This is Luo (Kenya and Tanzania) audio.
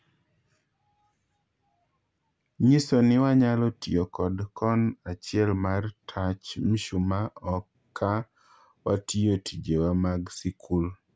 Nyisoni wanyalo tiyo kod kon achiel mar tach mshumaa o ka watiyo tijewa mag sikul'.